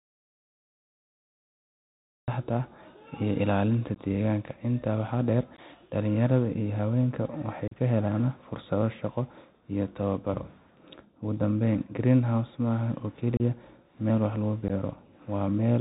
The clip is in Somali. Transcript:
saxda ah, iyo ilaalinta deegaanka. Intaa waxaa dheer, dhalinyarada iyo haweenka waxay ka helaan fursado shaqo iyo tababar. Ugu dambeyn, greenhouse ma aha oo kaliya meel wax lagu beero waa meel